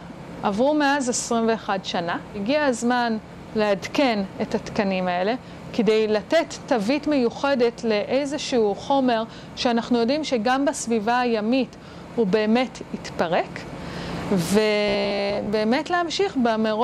עברו מאז 21 שנה. הגיע הזמן לעדכן את התקנים האלה כדי לתת תווית מיוחדת לאיזשהו חומר שאנחנו יודעים שגם בסביבה הימית הוא באמת יתפרק, ובאמת להמשיך במרוץ